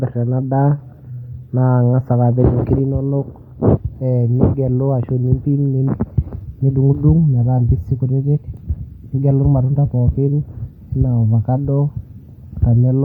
ena daa naa ing'asa ake apik inkirik inono ee nigelu ashu nimpim nidung'dung' metaa mpisi kutitik, nigelu irmatunda pookin naa avacado, tamelon,